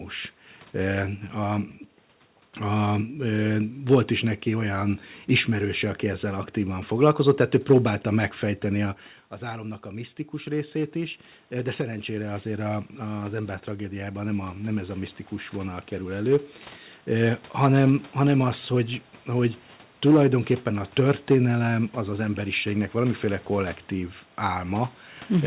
A, a, volt is neki olyan ismerőse, aki ezzel aktívan foglalkozott, tehát ő próbálta megfejteni a, az álomnak a misztikus részét is, de szerencsére azért a, az ember tragédiában nem, a, nem ez a misztikus vonal kerül elő, hanem, hanem az, hogy, hogy tulajdonképpen a történelem az az emberiségnek valamiféle kollektív álma,